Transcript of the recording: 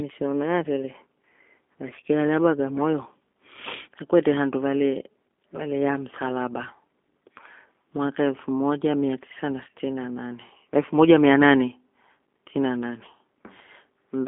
vamishiionari le vashike alya bagamoyo kwetre handu vale valeyaa msalaba mwaka elfu moja miatisa na stini na nane. elfu moja mia nane stina nane nlo